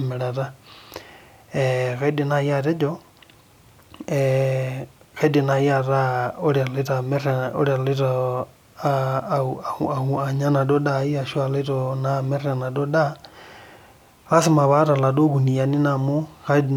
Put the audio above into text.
emirata. Kaidim naji atejo, ore aloito enya enaduo daa ai ashu aloito naa amir enaduo daa, lasima pee ata laduo kuniyiani amu kaidim